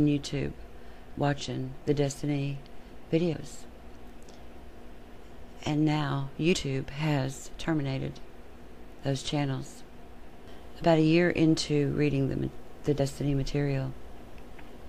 YouTube watching the Desteni videos. And now YouTube has terminated those channels. About a year into reading the, the Desteni material,